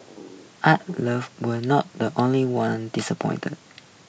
art love were not the only ones disappointed